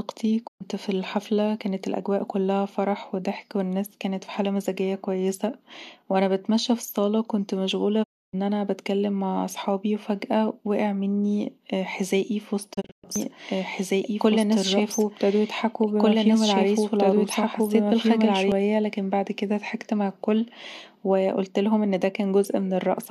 صديقتي كنت في الحفلة كانت الاجواء كلها فرح وضحك والناس مانت في حاله مزاجيه كويسه وانا بتمشي في الصاله كنت مشغوله ان انا بتكلم مع اصحابي وفجأه وقع مني حذائي في وسط الرقص كل الناس شافوا وابتدوا يضحكوا بما فيهم العريس والعروسه حسيت بالخجل شويه لكن بعد كده ضحكت مع الكل وقولتلهم ان ده كان جزء من الرقصة